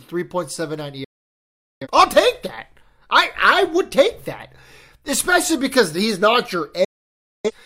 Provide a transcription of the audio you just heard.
3.79 I'll take that. I, I would take that. Especially because he's not your